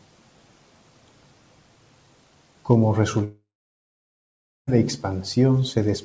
Como resultado, de expansión se